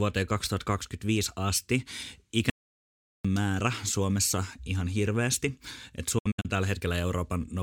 vuoteen 2025 asti ikääntyvän määrä Suomessa ihan hirveästi. Et Suomi on tällä hetkellä Euroopan